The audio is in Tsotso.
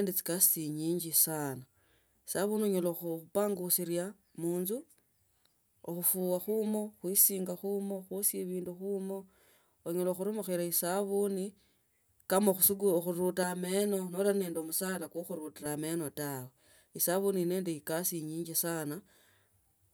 nende chikasi chinyinji sana, esabuni onyala khupangusulia munju olufuya umo, uisinga umo, khuosya bindu umo onyala khunemishila esabuni kama khusugua khuruta mononolari nende musala ko khurutila meno tawe. Esabuni ili nende ekasi inyingi sana